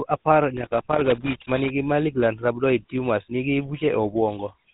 apar nyaka apar gabich manigi malignant rhabdoid tumors nigi buche e obuongo